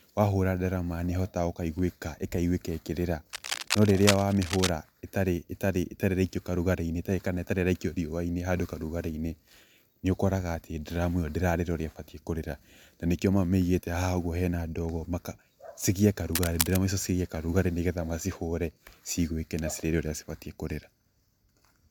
wahũra ndarama nĩhotaga kũigũĩka ĩkĩrĩra na rĩrĩa wa mĩhũra ĩtarĩ ĩtarĩ ĩraikio kaũrugarĩ-inĩ kana itarĩ ĩraikio riũa-inĩ handũ kaũrugarĩ-inĩ nĩ ũkoraga atĩ drum ĩyo ndĩrarĩra ũrĩa ĩbatie kũrĩra, na nĩkĩo mamĩigĩte haha ũguo hena ndogo maka, cigĩe kaũrugarĩ ndarama icio cigĩe kaũrugarĩ nĩgetha macihũre ciguĩke na cirĩre ũrĩa cibatie kũrĩra.